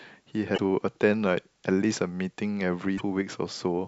he has to attend like at least a meeting every two weeks or so